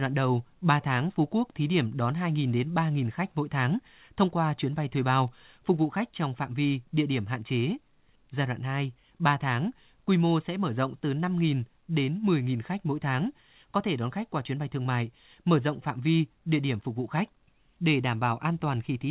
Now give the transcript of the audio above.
đoạn đầu, 3 tháng Phú Quốc thí điểm đón 2.000 đến 3.000 khách mỗi tháng thông qua chuyến bay thuê bao, phục vụ khách trong phạm vi địa điểm hạn chế. Giai đoạn 2, 3 tháng, quy mô sẽ mở rộng từ 5.000 đến 10.000 khách mỗi tháng, có thể đón khách qua chuyến bay thương mại, mở rộng phạm vi địa điểm phục vụ khách. Để đảm bảo an toàn khi thí